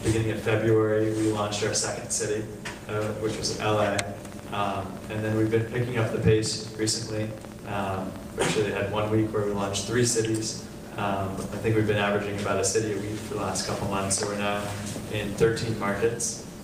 beginning of February, we launched our second city, uh, which was LA. Um, and then we've been picking up the pace recently. Um, actually had one week where we launched three cities. Um, I think we've been averaging about a city a week for the last couple months, so we're now in 13 markets.